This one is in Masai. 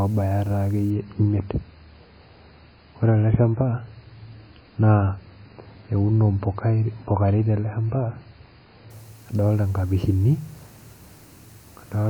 obaya taakeyie imiet ore ele shamba naa euno impuka, mpukarei tele shamba adolta nkapishini adolta